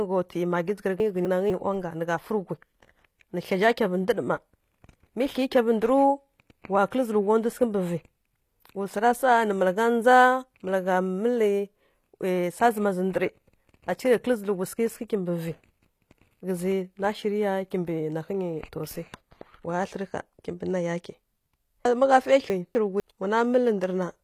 nǝ gha twi maggyi dzǝgha rǝ ghǝnangǝ ghǝnǝ onga nǝ gha fǝrǝ ghui nǝ thlya za kyavǝ ndǝɗǝ ma mi thli kyavǝ ndǝrǝwa wa kǝlǝ zǝlǝghwa ndu sǝghǝ mbǝ vǝ ghǝzǝ swara sa nǝ malagha ndza malagha mǝlǝ swa zǝma zǝ ndǝrǝ aci rǝ kǝlǝ zǝlǝghwa sǝghǝ sǝghǝ kimbǝ vǝ ghǝzǝ na shirǝ ya kimbǝ na hǝnyi to swi wa ya thlǝrǝ ƙha, kimbǝ na yake. Má gha fai thlyi rǝ ghui na, wana mǝlǝ ndǝrǝ na,